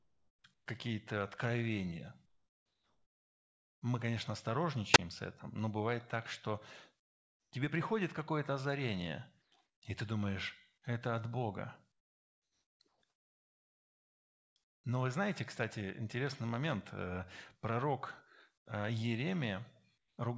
какие-то откровения. Мы, конечно, осторожничаем с этим, но бывает так, что тебе приходит какое-то озарение, и ты думаешь, это от Бога. Но вы знаете, кстати, интересный момент. Э, пророк э, Еремия